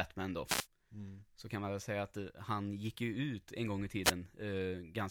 Batman då. Så kan man väl säga att eh, han gick ju ut en gång i tiden eh, ganska